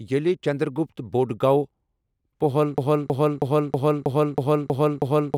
ییٚلہِ چنٛدرگُپت بوٚڑ گوٚو، پٔہل،